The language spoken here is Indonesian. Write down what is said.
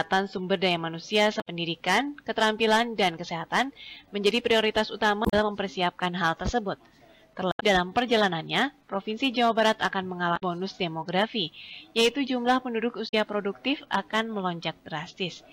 sumber daya manusia pendidikan, keterampilan, dan kesehatan menjadi prioritas utama dalam mempersiapkan hal tersebut. Terlebih dalam perjalanannya, Provinsi Jawa Barat akan mengalami bonus demografi, yaitu jumlah penduduk usia produktif akan melonjak drastis.